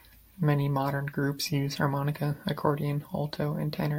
Many modern groups use harmonica, accordion, alto and tenor